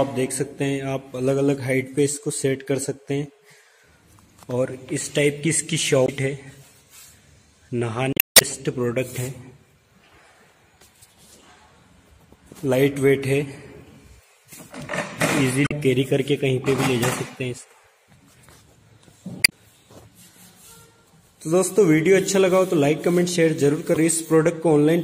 आप देख सकते हैं आप अलग अलग हाइट पे इसको सेट कर सकते हैं और इस टाइप की इसकी शॉवर शीट है नहाने बेस्ट प्रोडक्ट है लाइट वेट है इजीली आप कैरी करके कहीं पे भी ले जा सकते हैं इसको तो दोस्तों वीडियो अच्छा लगा हो तो लाइक कमेंट शेयर जरूर और इस प्रोडक्ट को ऑनलाइन